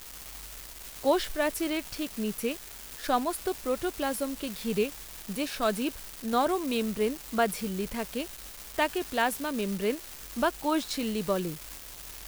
কোষ প্রাচীরের ঠিক নিচে সমস্ত প্রোটোপ্লাজমকে ঘিরে যে সজীব নরম মেমব্রেন বা ঝিল্লি থাকে তাকে প্লাজমা মেমব্রেন বা কোষঝিল্লি বলে।